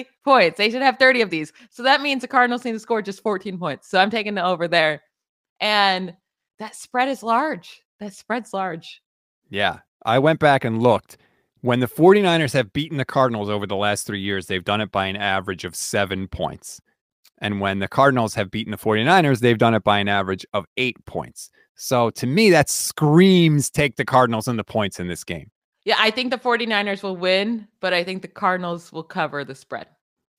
points. They should have 30 of these. So that means the Cardinals need to score just 14 points. So I'm taking the over there. And that spread is large. That spread's large. Yeah. I went back and looked. When the 49ers have beaten the Cardinals over the last three years, they've done it by an average of seven points. And when the Cardinals have beaten the 49ers, they've done it by an average of eight points. So to me, that screams take the Cardinals and the points in this game. Yeah, I think the 49ers will win, but I think the Cardinals will cover the spread.